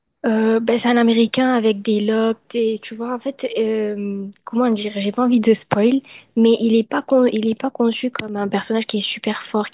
euh, ben, c'est un Américain avec des locks, et tu vois, en fait, euh, comment dire, j'ai pas envie de spoil, mais il est pas con- il est pas conçu comme un personnage qui est super fort,